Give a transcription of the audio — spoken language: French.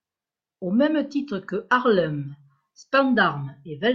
Au même titre que Haarlem, Spaarndam et